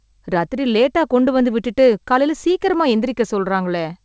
ராத்திரி லேட்டா கொண்டுவந்து விட்டுட்டு, காலைல சீக்கிரமா எந்திரிக்க சொல்றாங்களே...